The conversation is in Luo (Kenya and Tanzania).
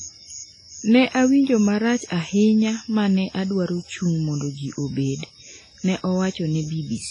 Ne awinjo marach ahinya ma ne adwaro chung’ mondo ji obed , ne owacho ne BBC.